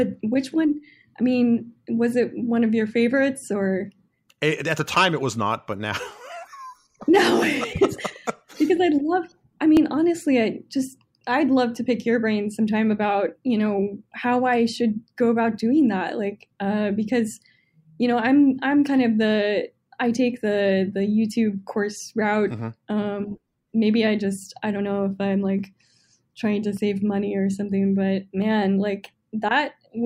But which one, I mean, was it one of your favorites or? It, at the time it was not, but now. no, because I love, I mean, honestly, I just, I'd love to pick your brain sometime about, you know, how I should go about doing that. Like, uh, because – you know, I'm I'm kind of the I take the the YouTube course route. Uh-huh. Um, maybe I just I don't know if I'm like trying to save money or something, but man, like that